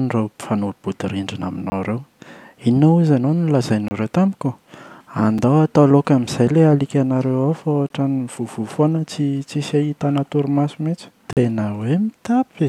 ireo mpifanolo-bodirindrina aminao ireo! Inona hozy ianao no nolazain’izy ireo tamiko? Andao atao laoka amin’izay ilay alikanareo ao fa ohatra ny mivoavoa foana, tsy tsisy ahitana torimaso mihitsy. Tena hoe mitapy!